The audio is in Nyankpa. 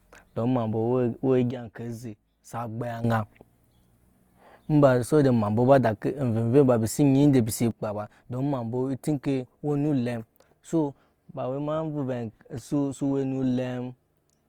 dom mabwo we-we egya enke ze sa da embi se nyi yede embi se kpa ba dom mabwo eti ke wene elem lem